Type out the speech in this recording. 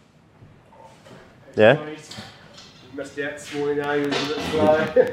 Yeah? Missed out this morning, now eh? you were a bit